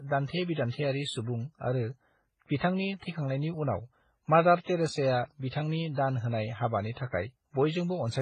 दान्थे-बिदान्थेआरि सुबुं आरो बिथांनि थैखांनायनि उनाव मादार टेरैसाया बिथांनि दान होनाय हाबानि थाखाय बयजोंबो